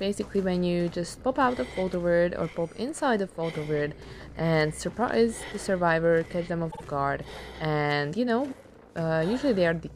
basically when you just pop out of photo world or pop inside of photo world and surprise the survivor, catch them off guard, and you know, uh, usually they are